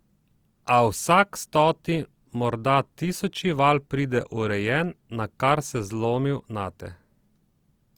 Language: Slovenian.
A vsak stoti, morda tisoči val pride urejen, nakar se zlomil nate.